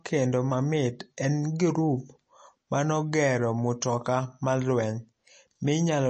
kendo mamit en gurup manogero mutoka mar lueny minyalo